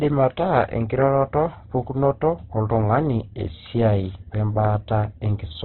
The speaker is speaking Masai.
ata, enkiroroto, pukunoto oltungani, esiai, we mbaata enkisuma.